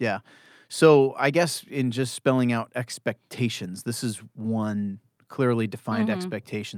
Yeah. So I guess in just spelling out expectations, this is one clearly defined mm-hmm. expectations